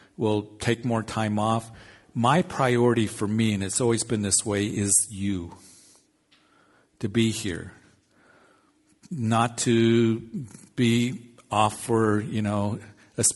will take more time off. My priority for me, and it's always been this way, is you to be here, not to be off for, you know, a